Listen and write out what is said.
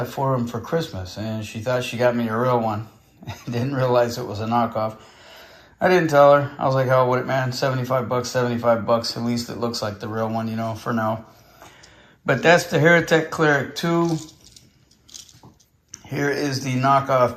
for him for Christmas. And she thought she got me a real one. didn't realize it was a knockoff. I didn't tell her. I was like, oh, what it, man, 75 bucks, 75 bucks. At least it looks like the real one, you know, for now. But that's the Heretic Cleric 2. Here is the knockoff